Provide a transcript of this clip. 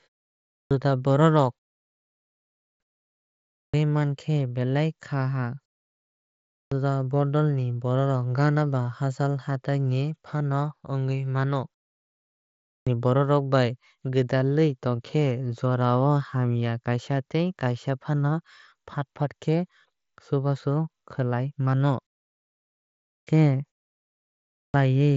juda borok rok mankhe belai kaham. juda bodol ni borok gana ba hachal hatai ni fano ongoi mano. ni borok rok bai gwdalwui tongkhe jora o hamya o kaisa tei kaisa faat faat khe chubachu khlai mano. Ahaikhe kwthailaui